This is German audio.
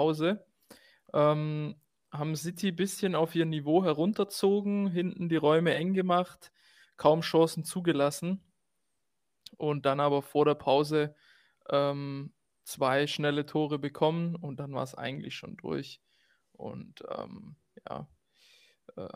Hause. Ähm, haben City ein bisschen auf ihr Niveau herunterzogen, hinten die Räume eng gemacht, kaum Chancen zugelassen und dann aber vor der Pause ähm, zwei schnelle Tore bekommen und dann war es eigentlich schon durch. Und ähm, ja, äh,